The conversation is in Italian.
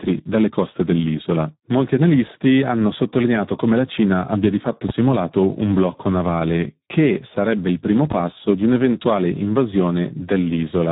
dalle coste dell'isola. Molti analisti hanno sottolineato come la Cina abbia di fatto simulato un blocco navale che sarebbe il primo passo di un'eventuale invasione dell'isola